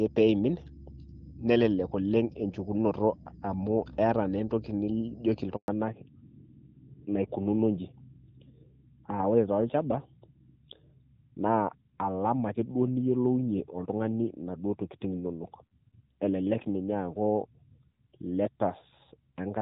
peeimin nelelek oleng' enchukunoto amu eata naa entoki nijoki iltung'ana naikununo inji. [Aa] ore taaolchaba naa  alama ake duoo niyiolounye oltung'ani naduo tokitin inonok, elelek ninye eakuu  letters enkarna